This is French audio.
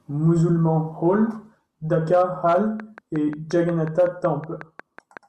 musulman Hall, Dacca Hall et Jagannath Temple.